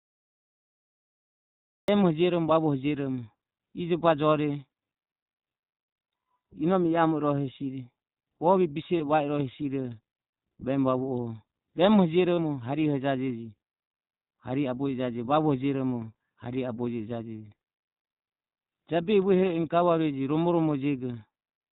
borome vemoho jio romo vavuoho jioromo ijo baje ore inome i amo i rohe hesi roho vemu vavoho jeromo vemu vavue jajege harihe aboje jaje je jabehi vuehere gavarueje romoromorejego